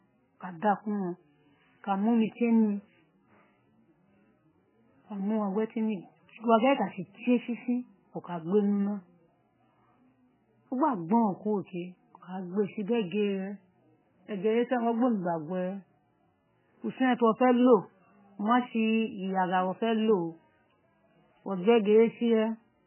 da kuro ino wo ka omi tie ni wo ka mu urangue tie ni gba gue, urangue we kase tie fin fin wo ka gbe ni una o gba gboron kuro ke, wo ka gbe si biri egere re, egere we keren di wo gba omi gba gue usin re ti wo fe lo, o ma si iya gha wofé lo, wo egere we si ren